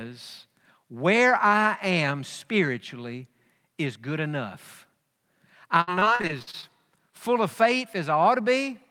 where I am spiritually is good enough. I'm not as full of faith as I ought to be,